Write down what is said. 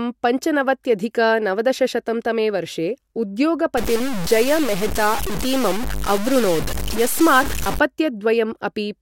पञ्चनवत्यधिक नवदशशतं तमे वर्षे उद्योगपतिं जय मेहता इतीमम् अवृणोत्, यस्मात् अपत्यद्वयम् अपि